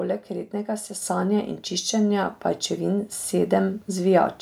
poleg rednega sesanja in čiščenja pajčevin sedem zvijač.